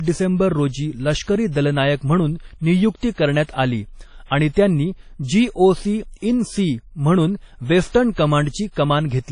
डिसेंबर रोजी लष्करी दलनायक म्हणून नियुक्ती करण्यात आली आणि त्यांनी जीओसी इन सी म्हणून वेस्टर्न कमांडची कमान घेतली.